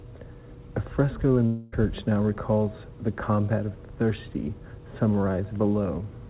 A fresco in church now recalls the Combat of the Thirty summarized below.